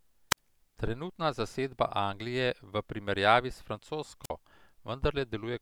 Trenutna zasedba Anglije v primerjavi s francosko vendarle deluje